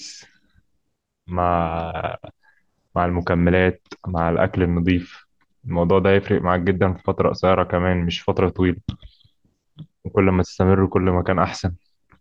مع مع المكملات مع الأكل النظيف الموضوع ده هيفرق معاك جدا في فترة قصيرة كمان مش فترة طويلة وكل ما تستمر كل ما كان أحسن